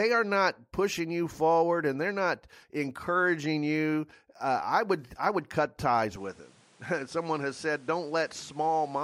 they are not pushing you forward and they're not encouraging you, uh, I would I would cut ties with them. Someone has said, don't let small